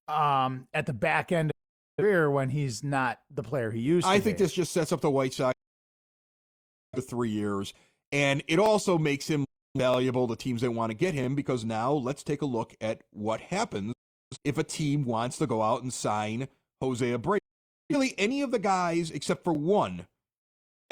um, at the back end career when he's not the player he used I think be. this just sets up the White Sox three years. And it also makes him valuable to teams that want to get him because now let's take a look at what happens if a team wants to go out and sign Jose Abreu really any of the guys except for one.